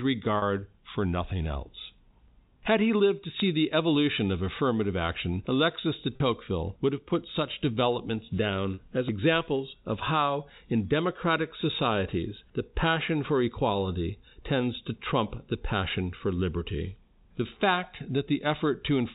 regard for nothing else. Had he lived to see the evolution of affirmative action, Alexis de Tocqueville would have put such developments down as examples of how, in democratic societies, the passion for equality tends to trump the passion for liberty. The fact that the effort to